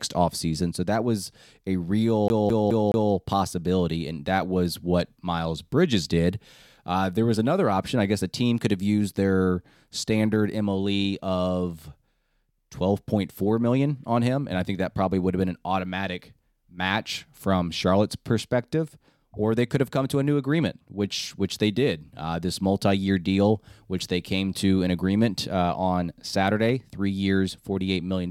offseason. So that was a real possibility, and that was what Miles Bridges did. Uh, there was another option. I guess a team could have used their standard MLE of 12.4 million on him. And I think that probably would have been an automatic match from Charlotte's perspective. Or they could have come to a new agreement, which which they did. Uh, this multi-year deal, which they came to an agreement uh, on Saturday, three years, forty-eight million